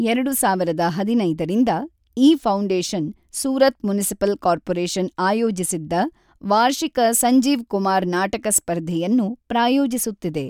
ಎರಡು ಸಾವಿರದ ಐದಿನೈದರಿಂದ, ಈ ಫೌಂಡೇಶನ್ ಸೂರತ್ ಮುನಿಸಿಪಲ್ ಕಾರ್ಪೊರೇಶನ್ ಆಯೋಜಿಸಿದ್ದ ವಾರ್ಷಿಕ ಸಂಜೀವ್ ಕುಮಾರ್ ನಾಟಕ ಸ್ಪರ್ಧೆಯನ್ನು ಪ್ರಾಯೋಜಿಸುತ್ತಿದೆ.